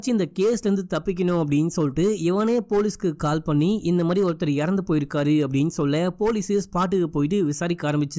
இந்த கேஸ்ல இருந்து தப்பிக்கணும் அப்படின்னு சொல்லிட்டு இவனே போலீஸ்க்கு கால் பண்ணி இந்த மாதிரி ஒருத்தர் இறந்து போயிருக்காரு அப்படின்னு சொல்ல போலீஸ் ஸ்பாட்டுக்கு போயிட்டு விசாரிக்க